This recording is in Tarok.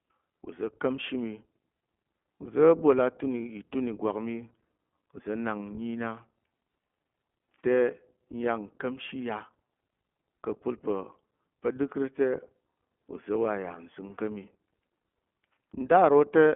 uza̱ bol atun itun ìgwak mi, uza̱ nak nnyi na te nya nka̱mshi ya ka̱kul pa̱, pa̱ ɗəkər te, uza̱ wa yà nzəng ka̱ mi. Nda ro te,